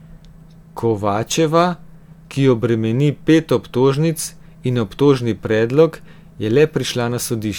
Kovačeva, ki jo bremeni pet obtožnic in obtožni predlog, je le prišla na sodišče.